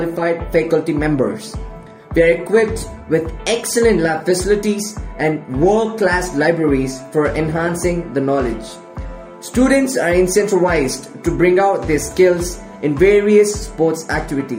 well-qualified faculty members. We are equipped with excellent lab facilities and world-class libraries for enhancing the knowledge. Students are incentivized to bring out their skills in various sports activities.